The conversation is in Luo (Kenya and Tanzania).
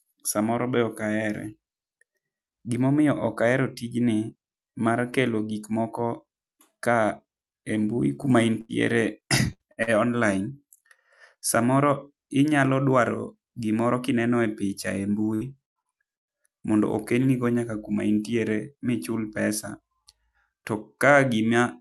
sa moro be ok ahere. Gi ma omiyo ok ahero tijni mar kelo gik moko e mbui ku ma intiere online, sa moro inyalo dwaro gi moro ki ineno picha e mbui mondo okel ni nyaka ku ma intiere mondo ichul pesa, to ka gi ma